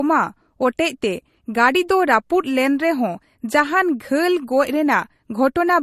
ᱵᱚᱢᱟ ᱚᱴᱮᱡ ᱛᱮ ᱜᱟᱹᱰᱤ ᱫᱚ ᱨᱟᱹᱯᱩᱫ ᱞᱮᱱ ᱨᱮᱦᱚᱸ ᱡᱟᱦᱟᱱ ᱜᱷᱟᱹᱞ ᱜᱚᱡ ᱨᱮᱱᱟᱜ ᱜᱷᱚᱴᱱᱟ